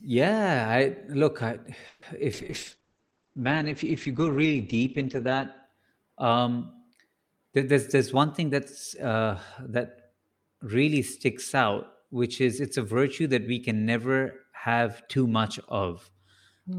Yeah, I look, I, if if man, if if you go really deep into that, um, there's there's one thing that's uh, that really sticks out, which is it's a virtue that we can never have too much of. Mm-hmm.